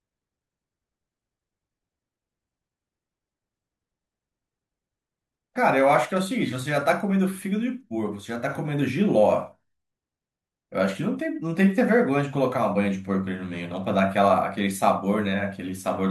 Cara, eu acho que é o seguinte, você já tá comendo fígado de porco, você já tá comendo jiló. Eu acho que não tem, não tem que ter vergonha de colocar uma banha de porco ali no meio, não, pra dar aquela, aquele sabor, né? Aquele sabor